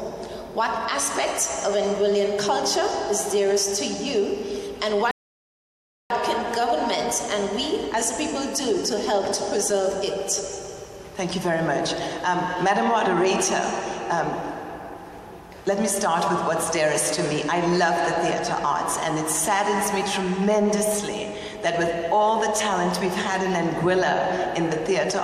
What aspect of Anguillian culture is dearest to you, and what can government and we as a people do to help to preserve it? Thank you very much. Um, Madam Moderator, um, let me start with what's dearest to me. I love the theater arts, and it saddens me tremendously that with all the talent we've had in Anguilla in the theater